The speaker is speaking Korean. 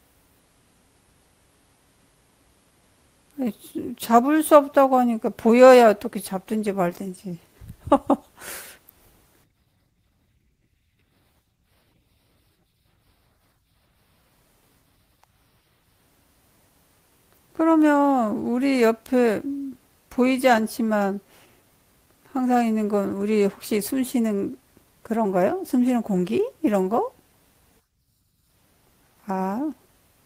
잡을 수 없다고 하니까 보여야 어떻게 잡든지 말든지. 그러면 우리 옆에 보이지 않지만 항상 있는 건 우리 혹시 숨 쉬는 그런가요? 숨 쉬는 공기? 이런 거? 아,